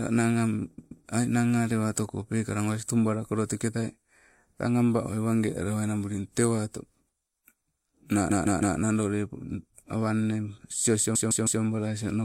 la nang, aii nang alewa otoko pekalagoasin alewatoko ubalakolo. Tang baoi wage alainabullin, tewato, nado leppo nn awa nne, siosibalas